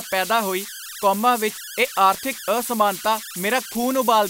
ਪੈਦਾ ਹੋਈ ਕੌਮਾਂ ਵਿੱਚ ਇਹ ਆਰਥਿਕ ਅਸਮਾਨਤਾ ਮੇਰਾ ਖ਼ੂਨ ਉਬਾਲਦੀ